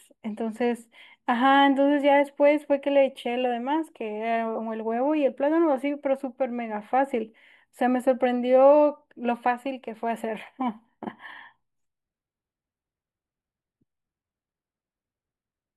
Entonces, ajá, entonces ya después fue que le eché lo demás, que era como el huevo y el plátano, así, pero súper mega fácil. O sea, me sorprendió lo fácil que fue hacer.